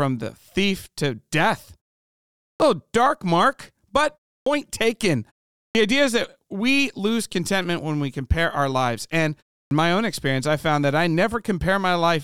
from the thief to death. It's little dark, Mark, but point taken. The idea is that we lose contentment when we compare our lives. And in my own experience, I found that I never compare my life